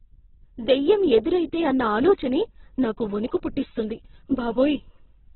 దెయ్యం ఎదురైతే అన్న ఆలోచనే నాకు వణుకు పుట్టిస్తుంది, బాబోయ్!